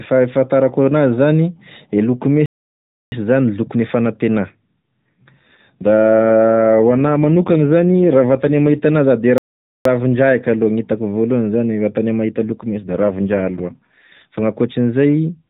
fa- fahantarako anazy zany e loko menso zany lokogne fagnantena, da hoanah magnokany zany, raha vantagny e mahita an'azy a da ravin'draha eka aloha gn'hitako voalohany, zany vantagne mahita loko menso da ravin-draha aloha, fa ankoatrin'izay